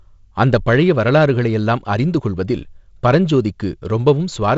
அந்தப் பழைய வரலாறுகளையெல்லாம் அறிந்து கொள்ளுவதில் பரஞ்சோதிக்கு ரொம்பவும்